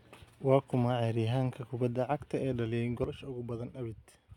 waa kuma cayaaryahanka kubada cagta ee dhaliyay goolasha ugu badan abid?